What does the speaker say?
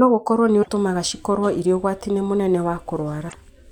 no gũkorũo nĩ ũtũmaga cikorũo irĩ ũgwati-inĩ mũnene wa kũrũara.